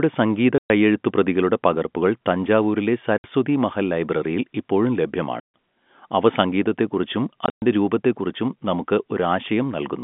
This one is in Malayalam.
സംഗീത കൈയെഴുത്തുപ്രതികളുടെ പകർപ്പുകൾ തഞ്ചാവൂരിലെ സരസ്വതി മഹൽ ലൈബ്രറിയിൽ ഇപ്പോഴും ലഭ്യമാണ്, അവ സംഗീതത്തെക്കുറിച്ചും അതിന്റെ രൂപത്തെക്കുറിച്ചും നമുക്ക് ഒരു ആശയം നൽകുന്നു.